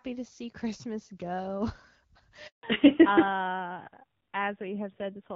to see Christmas go. uh, as we have said this whole